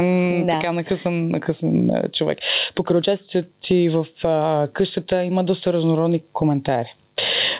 да. така накъсан, накъсан човек. Покрай участието ти в а, къщата има доста разнородни коментари.